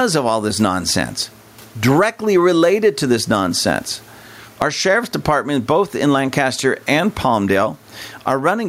of all this nonsense, directly related to this nonsense. Our sheriff's department, both in Lancaster and Palmdale, are running